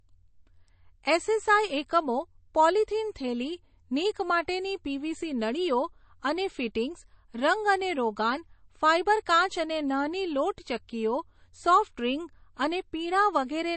SSI એકમો polythene થેલી, નીક માટેની પીવીસી નળીઓ અને ફિટિંગ્સ, રંગ અને રોગાન, ફાઇબર કાચ અને નાની લોટ ચક્કીઓ, સોફ્ટ ડ્રિંક અને પીણાં વગેરેના